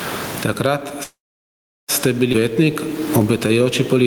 Takrat ste bili odvetnik, obetajoči